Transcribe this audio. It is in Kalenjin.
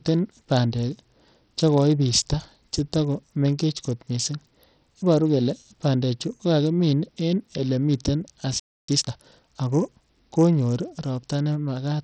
bandek che koipista chetakomengech kot mising. Ibaru kole bandechu ko kakimin en elemiten asista ago konyor ropta nemagat